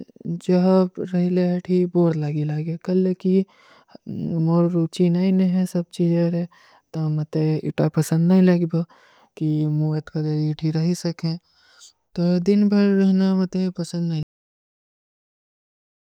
ଜହାଁ ରହେ ଲଗେ ଥୀ ବୋର ଲଗେ ଲଗେ। କଲକୀ ମୁଝେ ଉଚୀ ନହୀଂ ହୈ ସବ ଚୀଜରେ, ତୋ ମତେ ଇତା ପସଂଦ ନହୀଂ ଲଗବା। କି ମୁଝେ ଇତ କଦର ଇତ ହୀ ରହୀ ସକେଂ, ତୋ ଦିନ ବର ରହନା ମତେ ପସଂଦ ନହୀଂ